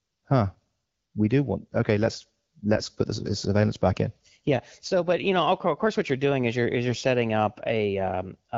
huh? we do want okay let's let's put this, surveillance back in yeah so but you know of course what you're doing is you're is you're setting up a um,